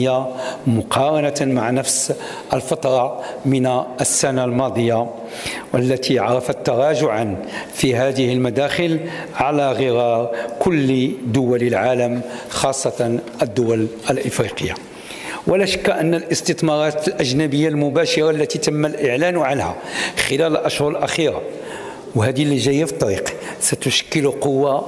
50.7% مقارنة مع نفس الفترة من السنة الماضية والتي عرفت تراجعا في هذه المداخل على غرار كل دول العالم خاصة الدول الإفريقية ولا شك أن الاستثمارات الأجنبية المباشرة التي تم الإعلان عنها خلال الأشهر الأخيرة وهذه اللي جاية في الطريق ستشكل قوة